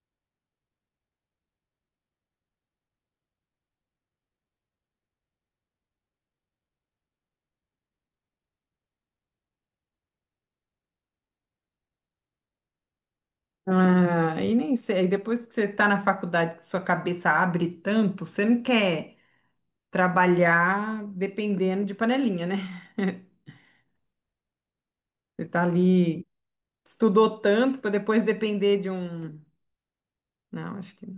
Ah, e nem sei, aí depois que você está na faculdade, que sua cabeça abre tanto, você não quer trabalhar dependendo de panelinha, né? Você está ali, estudou tanto para depois depender de um Não, acho que